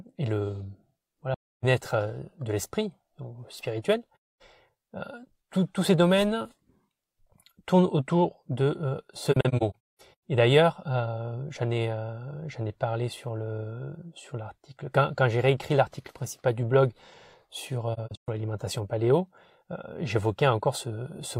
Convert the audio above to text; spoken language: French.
le, bien-être de l'esprit, spirituel, tous ces domaines tournent autour de ce même mot. Et d'ailleurs, j'en ai, parlé sur l'article, quand, j'ai réécrit l'article principal du blog sur l'alimentation paléo, euh, j'évoquais encore ce,